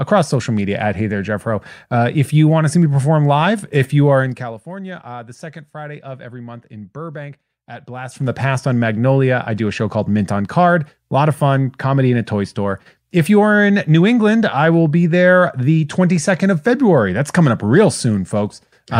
across social media at Hey There Jeffro. Uh, if you want to see me perform live, if you are in California, uh, the second Friday of every month in Burbank at Blast from the Past on Magnolia, I do a show called Mint on Card. A lot of fun, comedy in a toy store. If you are in New England, I will be there the 22nd of February. That's coming up real soon, folks. Oh,